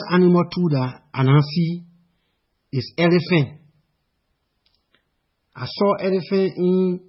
animal too dah I nah see it elephant I saw elephant in